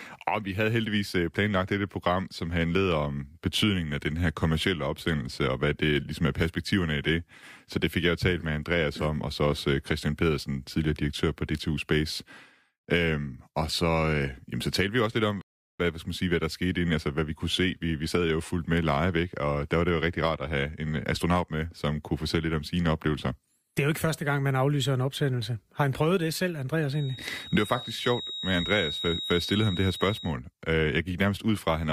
Og vi havde heldigvis øh, planlagt dette program, som handlede om betydningen af den her kommercielle opsendelse, og hvad det ligesom er perspektiverne i det. Så det fik jeg jo talt med Andreas om, og så også øh, Christian Pedersen, tidligere direktør på DTU Space. Øhm, og så, øh, jamen, så talte vi også lidt om, hvad, hvad, skal man sige, hvad der skete inden, altså hvad vi kunne se. Vi, vi sad jo fuldt med live, ikke? og der var det jo rigtig rart at have en astronaut med, som kunne fortælle lidt om sine oplevelser. Det er jo ikke første gang, man aflyser en opsendelse. Har han prøvet det selv, Andreas, egentlig? Men det var faktisk sjovt med Andreas, for, for jeg stillede ham det her spørgsmål. Øh, jeg gik nærmest ud fra, at han